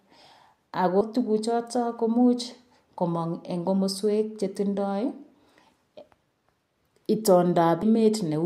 ako tukuchoto ko muuch komong eng komoswek che tindoi itondap emet neu